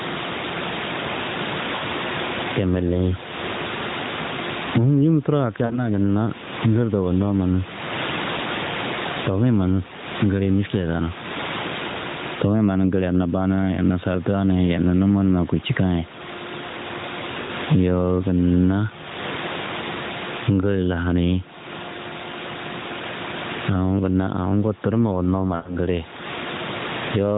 kemelliĩ. Mûhim yum turo haki gunna ŋgirdo yugonnoó mannu, togi-ĩ mannu ŋgiri miškile yidanú. Togi-ĩ mannu ŋgiri anna ba nuã yê anna sardua nuã yê anna numo numaa kôi čîkã yê yoo gunna ŋgiri lahaniĩ, aũ gunna, aũ ŋgo durummo yugonnoó mannu ŋgiri, yoo